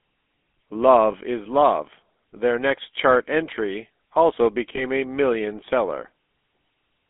"Love is Love", their next chart entry, also became a million-seller.